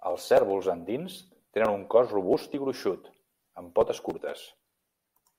Els cérvols andins tenen un cos robust i gruixut, amb potes curtes.